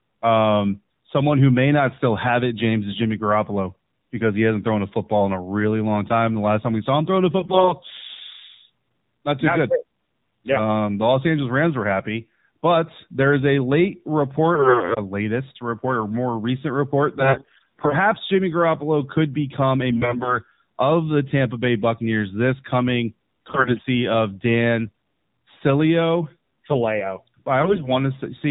Um, someone who may not still have it, James, is Jimmy Garoppolo because he hasn't thrown a football in a really long time. The last time we saw him throwing a football, not too not good. Great. Yeah. Um, the Los Angeles Rams were happy, but there is a late report or a latest report or more recent report that perhaps Jimmy Garoppolo could become a member of the Tampa Bay Buccaneers this coming courtesy of Dan Sileo. Sileo. I always want to see,